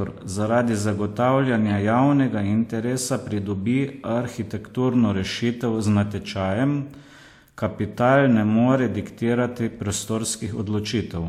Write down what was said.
zaradi zagotavljanja javnega interesa pridobi arhitekturno rešitev z natečajem: 'Kapital ne more diktirati prostorskih odločitev.